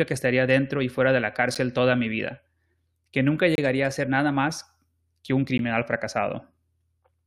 que estaría dentro y fuera de la cárcel toda mi vida, que nunca llegaría a ser nada más que un criminal fracasado.